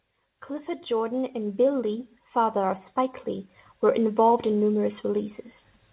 Clifford Jordan and Bill Lee, father of Spike Lee, were involved in numerous releases.